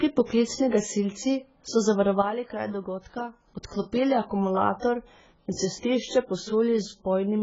poklicni gasilci so zavarovali kraj dogodka, odklopili akumulator in cestišče posuli z vpojnimi